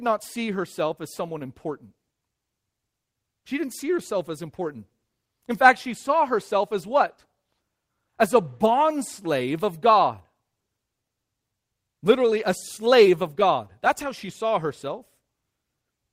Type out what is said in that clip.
not see herself as someone important. She didn't see herself as important. In fact, she saw herself as what? As a bondslave of God. Literally, a slave of God. That's how she saw herself. In